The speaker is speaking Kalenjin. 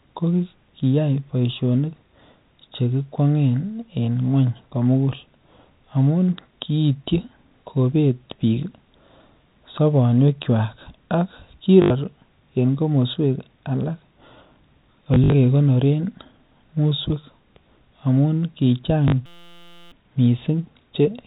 kokiyai boisionik chekikwongen en ngweny komugul amun kiitchi kobet bik sobonwekwak ak kiror en komoswek alak elekekonoren muswek amun kichang missing'